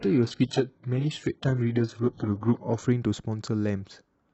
it was featured many Straits Times readers wrote to the group offering to sponsor lamps